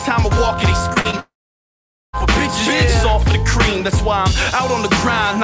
time I walk in, they scream. over bitches, yeah. bitches off of the cream. That's why I'm out on the grind,